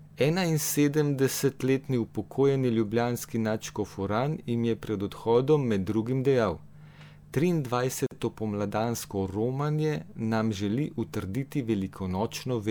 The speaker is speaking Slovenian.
Enainsedemdesetletni upokojeni ljubljanski nadškof Uran jim je pred odhodom med drugim dejal: "Triindvajseto pomladansko romanje nam želi utrditi velikonočno